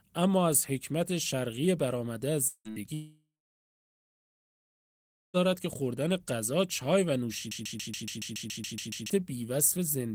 اما از حکمت شرقی برآمده از زندگی دارد که خوردن غذا، چای و نوشیدنی بیوصف زندگی